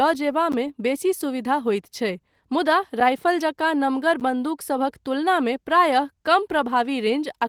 लऽ जयबामे बेसी सुविधा होयत छै मुदा राइफल जकाँ नमगर बन्दूकसभक तुलनामे प्रायः कम प्रभावी रेंज आ